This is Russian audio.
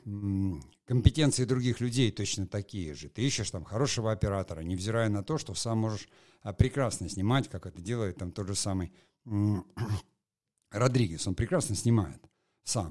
компетенции других людей точно такие же. Ты ищешь там хорошего оператора, невзирая на то, что сам можешь а, прекрасно снимать, как это делает там тот же самый Родригес. Он прекрасно снимает сам.